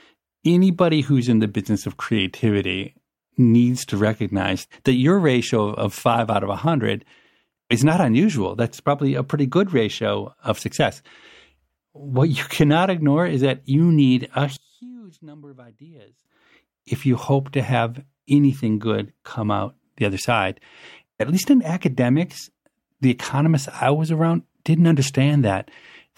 Anybody who's in the business of creativity needs to recognize that your ratio of five out of a 100 is not unusual. That's probably a pretty good ratio of success. What you cannot ignore is that you need a huge number of ideas if you hope to have anything good come out the other side. At least in academics, the economists I was around didn't understand that.